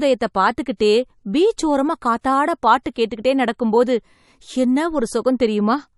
பாத்துகிட்டே, beach ஓரமா காத்தாட பாட்டு கேட்டுக்கிட்டே நடக்கும்போது, என்ன ஒரு சுகம் தெரியுமா...